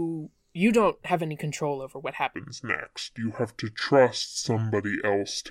you don't have any control over what happens next. You have to trust somebody else to